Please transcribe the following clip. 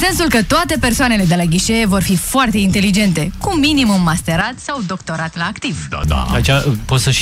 sensul că toate persoanele de la ghișee vor fi foarte inteligente, cu minimum masterat sau doctorat la activ. Da, da. Aici uh, poți să și